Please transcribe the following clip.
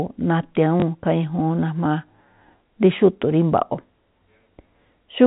nati awúun, ikhaa ñajuun najmaa, xúto̱ rí mba̱ꞌo̱.